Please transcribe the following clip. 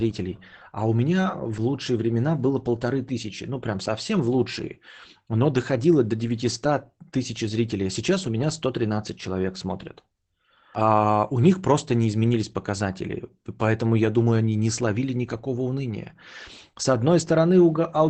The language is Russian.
зрителей. А у меня в лучшие времена было полторы тысячи, ну прям совсем в лучшие. Но доходило до 900 тысяч зрителей. А сейчас у меня 113 человек смотрят а у них просто не изменились показатели. Поэтому, я думаю, они не словили никакого уныния. С одной стороны, у